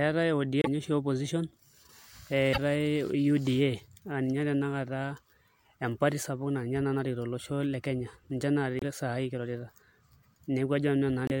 eetai ODM ninye oshi opposition ee neetai UDA aa ninye tanakata empati sapuk naa ninye tanakata narikito olosho le Kenya ninche naatii saai kirorita, neeku ajo nanu enaa